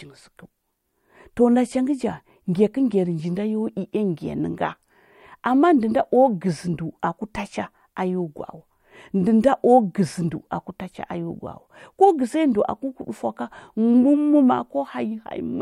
To nacha ngə ja, ngyakə ngyar nji nda yo i ea ngya ni nga. Amma ndə nda o gəzə ndəu aku ta cha a yo gwa a wa. Ndə nda o gəzə ndəu aku ta cha a yo gwa a wa. Ko gəziya aku ku ɗufwa ka, ngumm ma a ko hanyi hanyi